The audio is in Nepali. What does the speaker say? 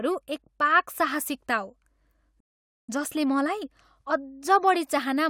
एक पाक साहसिकता हो जसले मलाई अझ बढी चाहना